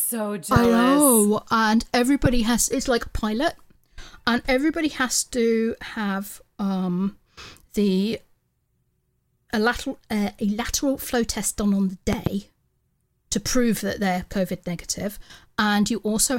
so jealous. I know. And everybody has it's like a pilot. And everybody has to have um the a lateral uh, a lateral flow test done on the day to prove that they're COVID negative, and you also